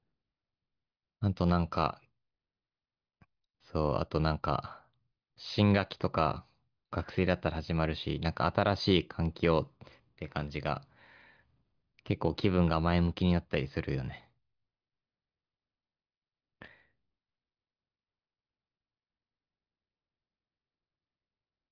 あとなんかそう、あとなんか、新学期とか、学生だったら始まるし、なんか新しい環境って感じが、結構気分が前向きになったりするよね。